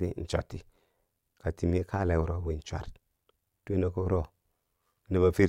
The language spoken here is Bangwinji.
chorti ka timi kale wuro win chwat, dweno ko wuro nubofiir